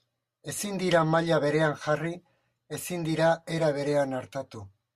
Ezin dira maila berean jarri, ezin dira era berean artatu.